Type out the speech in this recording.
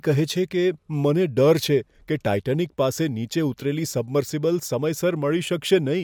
કહે છે કે, મને ડર છે કે ટાઈટેનિક પાસે નીચે ઉતરેલી સબમર્સિબલ સમયસર મળી શકશે નહીં,